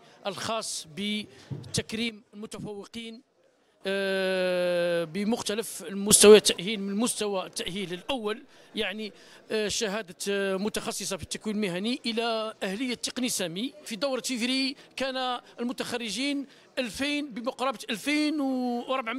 الخاص بتكريم المتفوقين آه، بمختلف المستويات تاهيل من مستوى التاهيل الاول يعني آه، شهاده آه، متخصصه في التكوين المهني الى اهليه تقني سامي في دوره فيفري كان المتخرجين 2000 بمقاربه 2400